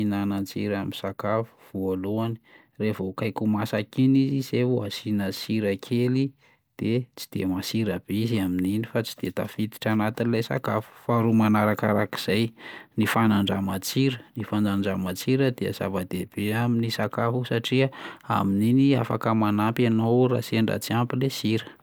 fihinanan-tsjra amin'ny sakafo: voalohany, raha vao akaiky ho masaka iny izy zay vao asiana sira kely de tsy de masira be izy amin'iny fa tsy de tafiditra anatin'ilay sakafo; faharoa manarakarak'izay ny fanandraman-tsira, ny fanandraman-tsira dia zava-dehibe amin'ny sakafo satria amin'iny afaka manampy ianao raha sendra tsy ampy lay sira.